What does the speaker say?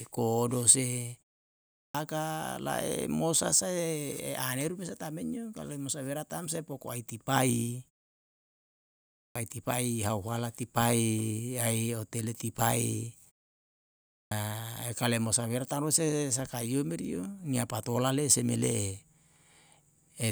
kodo se saka la'e mosa sae e aneru mesa tam menio kalu mesa wera tamsa e poku ai tipai. ai tipai hau hala tipai ai otele tipai kalu mosa wera tam mo se sakaiyo merio, nia patola le'e seme le'e e